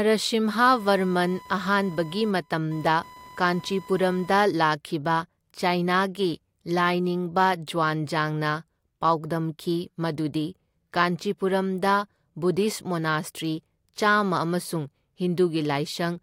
ꯅꯔꯥꯁꯤꯝꯍꯕꯔꯃꯟ ꯑꯍꯥꯟꯕꯒꯤ ꯃꯇꯝꯗ ꯀꯥꯟꯆꯤꯄꯨꯔꯝꯗ ꯂꯥꯛꯈꯤꯕ ꯆꯥꯏꯅꯥꯒꯤ ꯂꯥꯏꯅꯤꯡꯕ ꯖ꯭ꯋꯥꯟꯖꯥꯡꯅ ꯄꯥꯎꯗꯝꯈꯤ ꯃꯗꯨꯗꯤ ꯀꯥꯟꯆꯤꯄꯨꯔꯝꯗ ꯕꯨꯗꯙꯤꯁꯠ ꯃꯣꯅꯥꯁꯇ꯭ꯔꯤ ꯆꯥꯝꯃ ꯑꯃꯁꯨꯡ ꯍꯤꯟꯗꯨꯒꯤ ꯂꯥꯏꯁꯪ